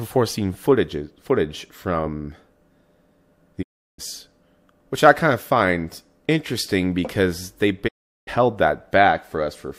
before seen footage footage from The Office, which I kind of find interesting because they basically held that back for us for